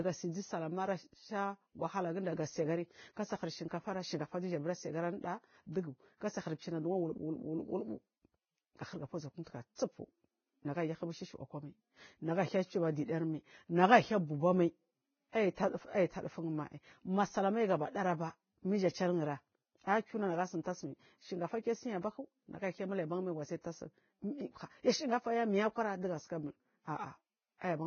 daga si du sal amal rasha wahala gasai gari ga sai lur shinkafa, tu shinkafa diga bura shiligari anuɗa dugu gasa aina duwa wulwul wulbu gahir gafu azaiku unaka. Naga yahiba ishu shuwa kwam ai naga yahiba ishu shuwa akwamai nahacibar dichirmai nahai bubamai ai aitadufu inmai masal amaibaga dharab a minja chanunra kuna nagasun tah sumai shinkafa kesiya abak nagahiy muliban wazaitahsu ne kk yashinkafera miyikwa ra a a ayiban